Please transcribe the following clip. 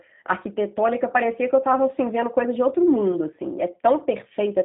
arquitetônica, parecia que eu estava assim vendo coisa de outro mundo, assim. É tão perfeita, é